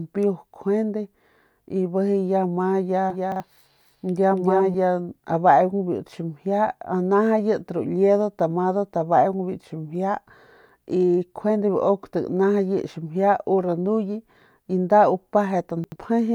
gampiu kjuende y bijiy ya ma ya